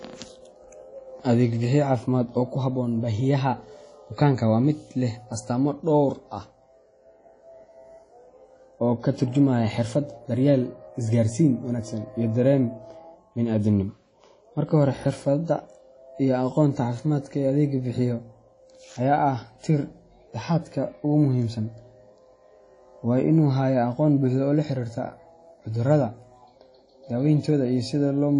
Adeeg bixiye caafimaad oo ku habboon baahiyaha bukaanka waa mid leh astaamo dhowr ah oo ka tarjumaya xirfad, daryeel, isgaarsiin wanaagsan, iyo dareen bini’aadantinimo. Marka hore, xirfadda iyo aqoonta caafimaad ee adeeg bixiyaha ayaa ah tiir-dhexaadka ugu muhiimsan. Waa in uu hayaa aqoon buuxda oo la xiriirta cudurrada, daweyntooda, iyo sida loo